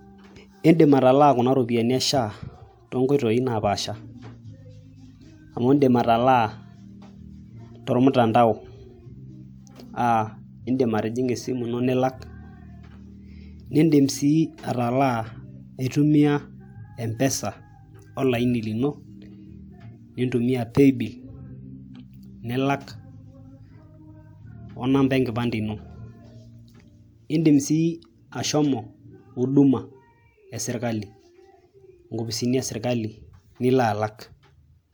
Indim atalaa kuna ropiyiani e shaa toonkoitoi naapaasha amu indim atalaa tormutandao . aa indim atijinga esimu ino nilak , nindim sii atalaa intumia mpesa olaini lino , nintumia paybill nilak , onamba enkipande ino . Indim sii ashomo huduma e sirkali, nkopisini e sirkali nilo alak .